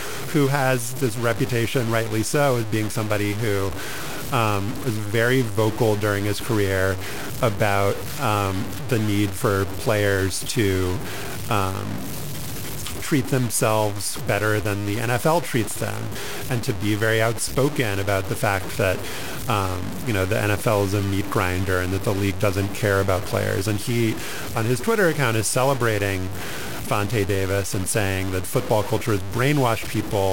who has this reputation, rightly so, as being somebody who um, was very vocal during his career about um, the need for players to um, treat themselves better than the NFL treats them, and to be very outspoken about the fact that um, you know the NFL is a meat grinder and that the league doesn't care about players. And he, on his Twitter account, is celebrating Vontae Davis and saying that football culture has brainwashed people